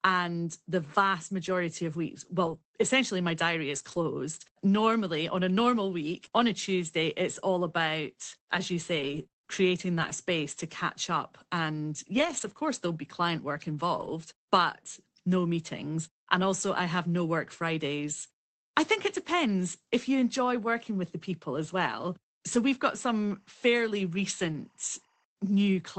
And the vast majority of weeks, well, essentially my diary is closed. Normally, on a normal week, on a Tuesday, it's all about, as you say, creating that space to catch up. And yes, of course, there'll be client work involved, but no meetings. And also, I have no work Fridays. I think it depends if you enjoy working with the people as well. So, we've got some fairly recent new